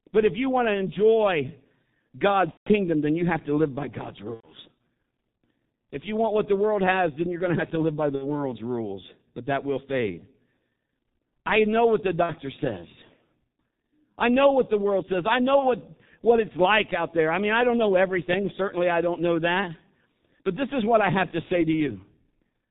But if you want to enjoy God's kingdom, then you have to live by God's rules. If you want what the world has, then you're going to have to live by the world's rules, but that will fade. I know what the doctor says. I know what the world says. I know what, what it's like out there. I mean, I don't know everything. Certainly, I don't know that. But this is what I have to say to you